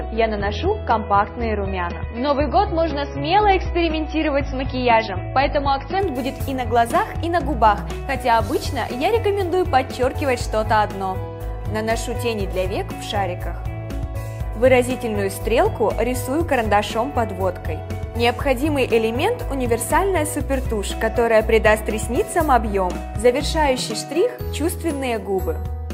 я наношу компактные румяна. В Новый год можно смело экспериментировать с макияжем, поэтому акцент будет и на глазах, и на губах, хотя обычно я рекомендую подчеркивать что-то одно. Наношу тени для век в шариках. Выразительную стрелку рисую карандашом подводкой. Необходимый элемент – универсальная супертушь, которая придаст ресницам объем. Завершающий штрих – чувственные губы.